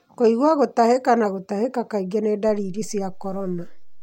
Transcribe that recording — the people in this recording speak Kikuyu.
Kũĩgua gũtahĩka na gũtahĩka kaingĩ ni ndariri cia corona.